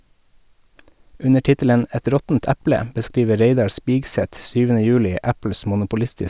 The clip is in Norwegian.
Under tittelen "Et råttent eple" beskriver Reidar Spigseth 7. juli Apples monopolistiske